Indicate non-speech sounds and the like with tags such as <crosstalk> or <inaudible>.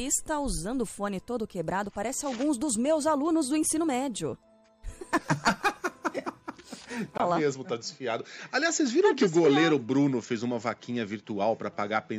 usando o fone todo quebrado, parece alguns dos meus alunos do ensino médio. <laughs> tá Olá. mesmo, tá desfiado. Aliás, vocês viram tá que desfiado. o goleiro Bruno fez uma vaquinha virtual para pagar a